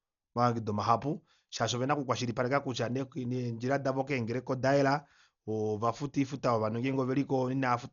omalongekido mahapu shaashi ovena oku kwashilipaleka kutya neendjila davo keengeleka odayela ovafuta oifuta yovanhu ngenge oveliko ngeenge oveliko ina futa